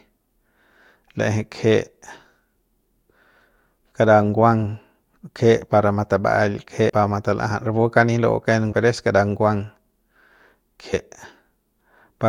kje kara nguang kje para mataba'ail kje pa matal'ajat ra pu kauk nin la'u ken per es kara nguang kje par